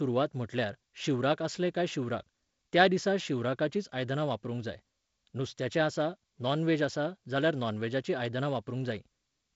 सुरवात म्हटल्यार, शिवराक आसलें काय शिवराक. त्या दिसा शिवराकाचींच आयदनां वापरूंक जाय. नुस्त्याचें आसा, नॉनव्हॅज आसा जाल्यार नॉनव्हॅजाची आयदनां वापरूंक जायीं.